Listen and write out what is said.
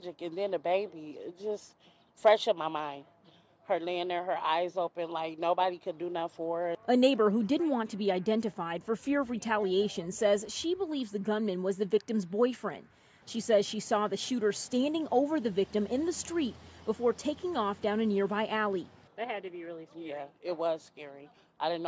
And then the baby, it just fresh in my mind. Her laying there, her eyes open, like nobody could do nothing for her. A neighbor who didn't want to be identified for fear of retaliation says she believes the gunman was the victim's boyfriend. She says she saw the shooter standing over the victim in the street before taking off down a nearby alley. That had to be really scary. Yeah, it was scary. I didn't